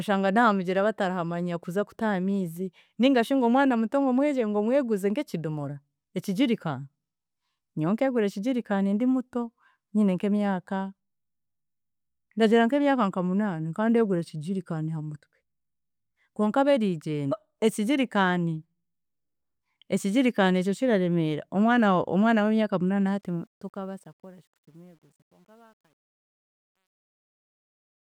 orashanga n'aha mugyera batarahamanya kuza kutaha amiizi ningashi ngu omwana muto ngu omwegye ngu omweguze nk'ekidomora, ekigirikaani, nyowe nkegura ekigirikaani ndi muto, nyine nk'emyaka, ndagira nk'emyaka nka munaana, nkandegura ekigirikaani ha mutwe konka ab'eriigyenda ekigirikaani, ekigirikaani ekyo ekiraremeera omwana wo, omwana w'emyaka munaana hati tokaabaasa kukoraki kukimweguza konka abaakare, baka babyeguraga.